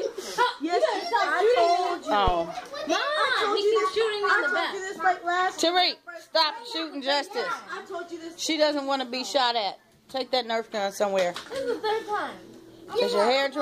Yes, I told you. Oh. mom! I told you this, shooting in the back. I told you this like last Tariq, stop shooting Justice. I told you this. She doesn't want to be shot at. Take that Nerf gun somewhere. This is the third time. Is your hair